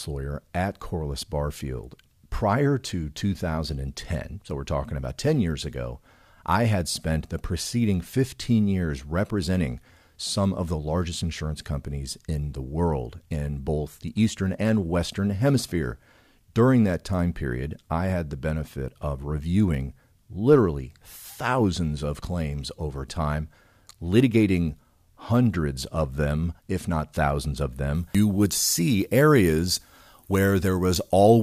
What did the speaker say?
lawyer at Corless Barfield. Prior to 2010, so we're talking about 10 years ago, I had spent the preceding 15 years representing some of the largest insurance companies in the world in both the Eastern and Western Hemisphere. During that time period, I had the benefit of reviewing literally thousands of claims over time, litigating hundreds of them, if not thousands of them, you would see areas where there was